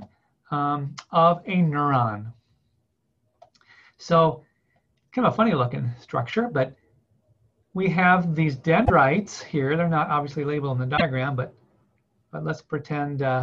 um, of a neuron. So kind of a funny looking structure, but we have these dendrites here. They're not obviously labeled in the diagram, but but let's pretend uh,